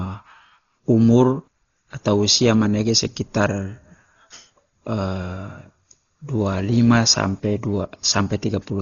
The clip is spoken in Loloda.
umur atau usia manege sekitar dua lima sampe dua- sampe tiga puluh